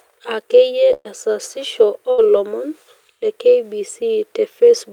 akeye esasisho olomon le k. b. c te facebook